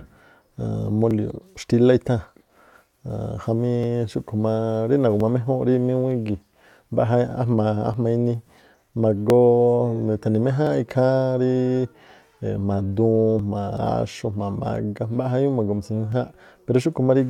aan moliúu̱ xtílá i̱tháa̱n. Aanꞌ jamí xúꞌkhu̱ má rí nagu̱ma méjúúnꞌ rí míŋuíí gii̱, mbaꞌja ajma̱- ajma̱- inii, ma̱goo mitha̱ni̱ méjáánꞌ ikháán ríí jma̱a duun jma̱a áxú jma̱a mágá, mbaꞌja ma̱goo mi̱tsi̱méjáánꞌ pero xúꞌkhu̱ má rígá